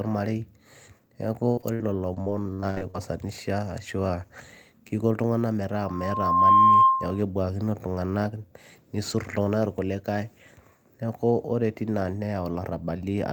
ormarei niaku ore lolo omon naa kikosanisha ashua kiko iltung'anak metaa meeta amani niaku kebuakino iltung'anak nisurr iltung'anak irkulikae neeku ore tina neyau ilarrabali